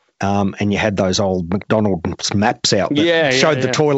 um, and you had those old McDonald's maps out that yeah, showed yeah, the yeah. toilets